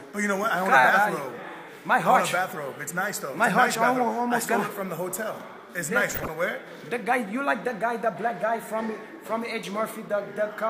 But you know what? I own a bathrobe. My heart. bathrobe. It's nice though. my heart. Nice I almost I stole got it from the hotel. It's nice. You want to wear it? The guy, you like that guy, the black guy from from Eddie Murphy, the the,